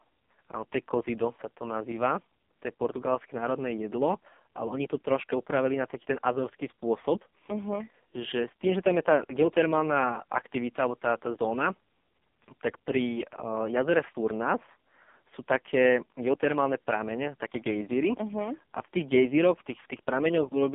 Áno, to je kozido sa to nazýva. To je portugalské národné jedlo, ale oni to troška upravili na taký ten azorský spôsob. Uh-huh. Že s tým, že tam je tá geotermálna aktivita, alebo tá, tá zóna, tak pri uh, jazere Furnas sú také geotermálne pramene, také gejzíry. Uh-huh. A v tých gejzíroch, v tých, v tých prameňoch urobili